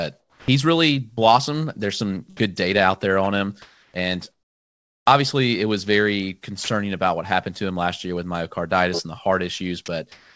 but he's really blossomed. There's some good data out there on him. And obviously it was very concerning about what happened to him last year with myocarditis and the heart issues, but